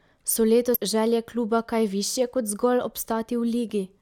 So letos želje kluba kaj višje kot zgolj obstati v ligi?